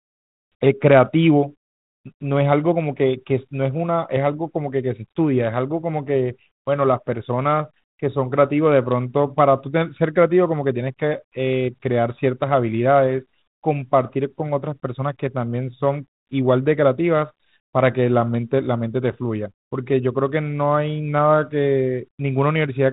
eh, creativo, no es algo como que, que es- no es una, es algo como que, que se estudia, es algo como que, bueno, las personas que son creativos, de pronto, para tú ten- ser creativo, como que tienes que eh, crear ciertas habilidades, compartir con otras personas que también son igual de creativas para que la mente, la mente te fluya. Porque yo creo que no hay nada que, ninguna universidad